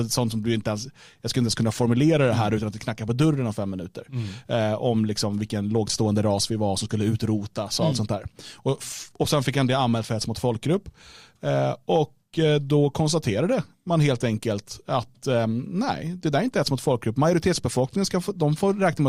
sånt som du inte ens, jag skulle inte ens kunna formulera det här utan att det knackar på dörren om fem minuter. Mm. Eh, om liksom vilken lågstående ras vi var som skulle utrotas och allt mm. sånt där. Och, och sen fick han det anmält för hets mot folkgrupp. Eh, och eh, då konstaterade man helt enkelt att eh, nej, det där är inte hets mot folkgrupp. Majoritetsbefolkningen ska få, de får räkna med